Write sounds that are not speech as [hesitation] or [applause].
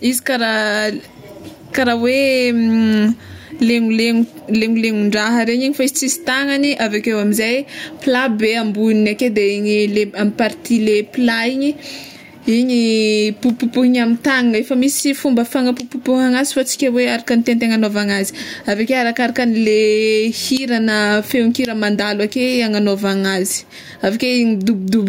izy kara kara hoe [hesitation] lemolemo lemolemondraha regny fa izy tsisy tagnagny, avekeo amizay plat be amboniny ake de igny le amy party le plat igny igny popopopohiny amy tagnagna efa misy fomba fanapopopohana azy fa tsy ke hoe araka ny tiantegna hanaovana azy, aveke arakarakanle hira na feonkira mandalo ake agnanaovana azy aveke igny midobodoboky